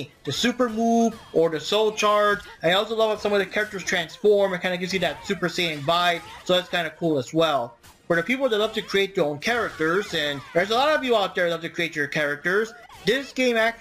The super move or the soul charge. I also love how some of the characters transform. It kind of gives you that Super Saiyan vibe. So that's kind of cool as well. For the people that love to create their own characters, and there's a lot of you out there that love to create your characters, this game actually